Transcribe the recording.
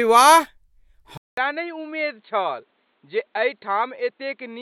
वाह! हमरा नहि उमेद छल जे एहिठाम एतेक